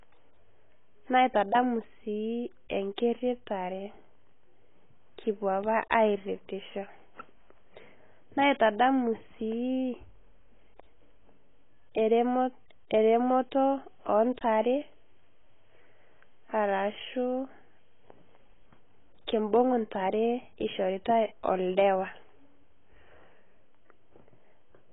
Naitadamu sii enkiritare kipoo apaa aritishoo. Naitadamu sii eremotoo o ntaare arashu kibung'u ntaare eshoritai eldewa.